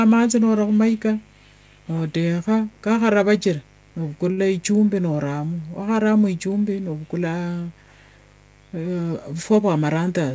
muchere nora khumaika notekha kakharavachira, novukula ichumbi noramo. Niwakharamo ichumbi novukula ovufwa vwa amarathasi,